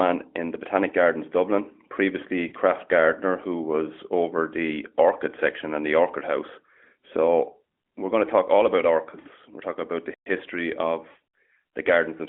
in the Botanic Gardens Dublin, previously craft gardener who was over the orchid section and the orchid house. So we're going to talk all about orchids. We're talking about the history of the gardens